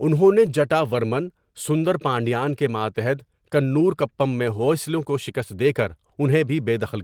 انہوں نے جٹا ورمن سندر پانڈیان کے ماتحت کننور کپم میں ہوئسلوں کو شکست دے کر انہیں بھی بے دخل